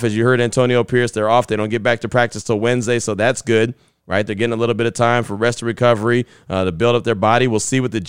as you heard Antonio Pierce. They're off. They don't get back to practice till Wednesday, so that's good. Right, they're getting a little bit of time for rest and recovery uh, to build up their body. We'll see what the